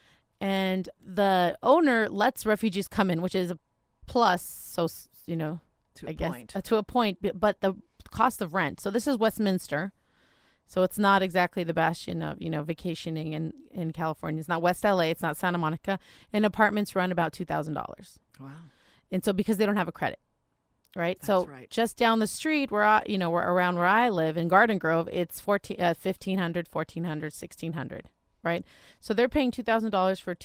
And the owner lets refugees come in, which is a plus. So, you know, to I guess, uh, to a point, but the cost of rent. So, this is Westminster. So it's not exactly the bastion of, you know, vacationing in, in California. It's not West LA, it's not Santa Monica. And apartments run about $2,000. Wow. And so because they don't have a credit, right? That's so right. just down the street where I, you know, we're around where I live in Garden Grove, it's 14 uh, 1500, 1400, 1600, right? So they're paying $2,000 for a